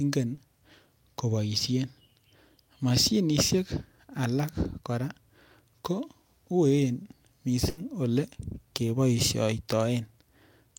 ingen koboishen mashinishek alak kora ko uen mising' ole keboishoitoen